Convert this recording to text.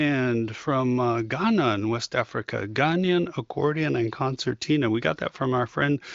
band from uh, Ghana in West Africa, Ghanaian accordion and concertina. We got that from our friend